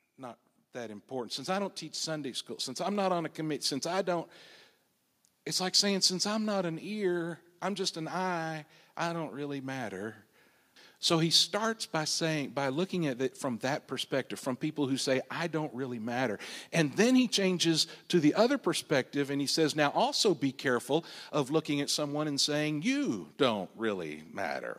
not that important. Since I don't teach Sunday school, since I'm not on a committee, since I don't, it's like saying, since I'm not an ear, I'm just an eye, I don't really matter. So he starts by saying, by looking at it from that perspective, from people who say, I don't really matter. And then he changes to the other perspective and he says, Now also be careful of looking at someone and saying, You don't really matter.